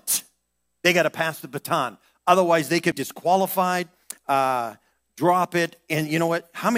they got to pass the baton. Otherwise, they could disqualified, uh, drop it. And you know what? How many